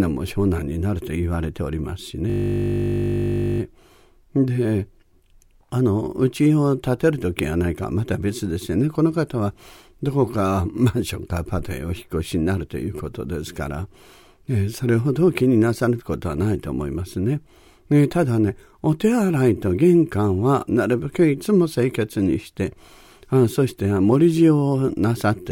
ナも湘南になると言われておりますしね。で、あの、うちを建てるときはないか、また別ですよね。この方は、どこかマンションかアパートへお引越しになるということですから、えそれほど気になさることはないと思いますね。ねただね、お手洗いと玄関はなるべくいつも清潔にして、あそして森り塩をなさって